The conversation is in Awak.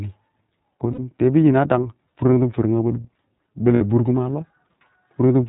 kɔn tɛɛbʊ nɪyɛ a dang fʊrengting fʊrreng a bɛle bʊrkʊm a lɔh fʊrreng